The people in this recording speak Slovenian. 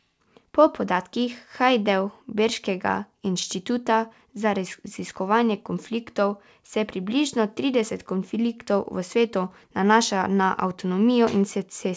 Po podatkih hajdelberškega inštituta za raziskovanje konfliktov se približno trideset konfliktov v svetu nanaša na avtonomijo in secesijo.